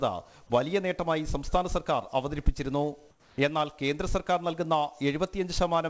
വലിയ നേട്ടമായി സംസ്ഥാന സർക്കാർ അവതരിപ്പിച്ചിരുന്നു എന്നാൽ കേന്ദ്ര സർക്കാർ നൽകുന്ന എഴുപത്തിയഞ്ച് ശതമാനം